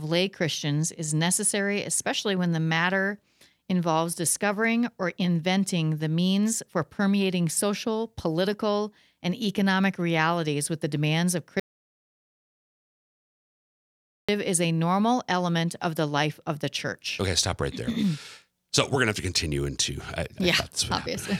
lay Christians is necessary, especially when the matter involves discovering or inventing the means for permeating social, political, and economic realities with the demands of Christian is a normal element of the life of the church. Okay, stop right there. So we're gonna have to continue into I, I yeah, obviously.